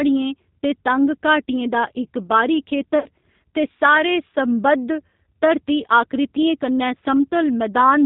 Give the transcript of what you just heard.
प्हाड़ियें ते तंग घाटियें दा इक बाह्‌री खेतर, ते सारे संबद्ध धरती आकृतियें कन्नै समतल मदान